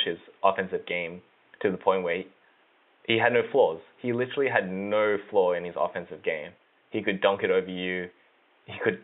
his offensive game to the point where he, he had no flaws. He literally had no flaw in his offensive game. He could dunk it over you. He could